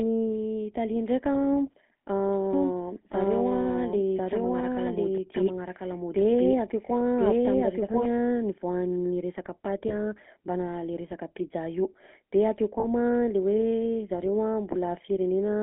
any Italia ndreka a zareo a le tia magnaraka lamaody be de akeo koa avy taminjareo takany nivoahan'y resaka paty a mbana le resaka pizza io de akeo ko ma le hoe zareo a le mbola firenena